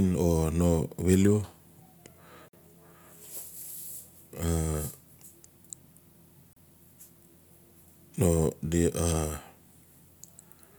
o vilu no di